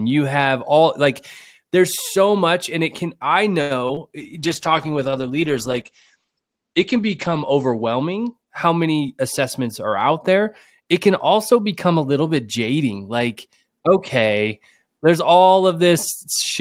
you have all like there's so much and it can I know just talking with other leaders like it can become overwhelming how many assessments are out there. It can also become a little bit jading like okay, there's all of this